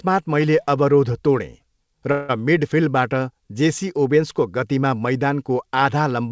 अकस्मात् मैल अवरोध तोडेँ र मिडफिल्डबाट जेसी ओवेन्सको गतिमा मैदानको आधा